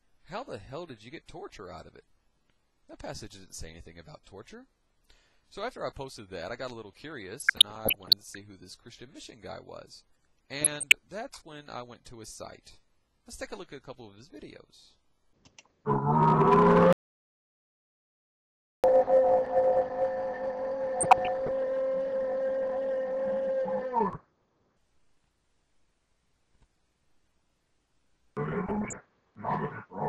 how the hell did you get torture out of it? That passage didn't say anything about torture. So after I posted that, I got a little curious and I wanted to see who this Christian mission guy was. And that's when I went to his site. Let's take a look at a couple of his videos.